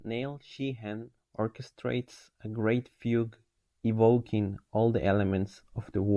Neil Sheehan orchestrates a great fugue evoking all the elements of the